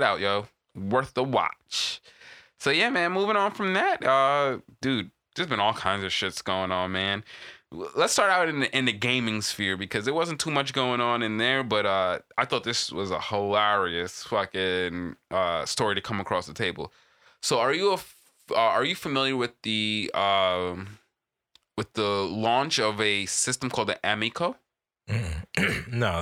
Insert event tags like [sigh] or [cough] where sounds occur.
out, yo. Worth the watch. So yeah, man. Moving on from that, uh, dude. There's been all kinds of shits going on, man. Let's start out in the, in the gaming sphere because there wasn't too much going on in there, but uh, I thought this was a hilarious fucking uh, story to come across the table. So, are you a, uh, are you familiar with the um, with the launch of a system called the Amico? Mm. [clears throat] no,